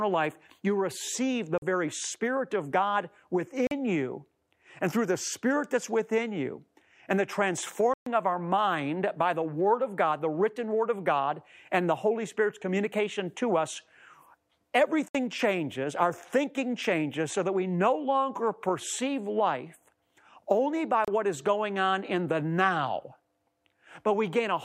life. You receive the very Spirit of God within you. And through the Spirit that's within you, and the transforming of our mind by the Word of God, the written Word of God, and the Holy Spirit's communication to us, everything changes, our thinking changes, so that we no longer perceive life only by what is going on in the now. But we gain a